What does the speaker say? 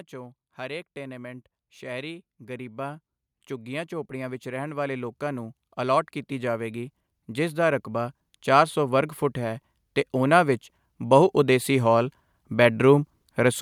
ਚੋਂ ਹਰੇਕ ਟੈਨੇਮੈਂਟ ਸ਼ਹਿਰੀ ਗ਼ਰੀਬਾਂ, ਝੁੱਗੀਆਂ-ਝੌਂਪੜੀਆਂ ਵਿਚ ਰਹਿਣ ਵਾਲੇ ਲੋਕਾਂ ਨੂੰ ਅਲਾਟ ਕੀਤੀ ਜਾਵੇਗੀ, ਜਿਸ ਦਾ ਰਕਬਾ ਚਾਰ ਸੌ ਵਰਗ ਫ਼ੁੱਟ ਹੈ ਤੇ ਉਨ੍ਹਾਂ ਵਿੱਚ ਬਹੁ ਉਦੇਸੀ ਹਾਲ, ਬੈੱਡਰੂਮ,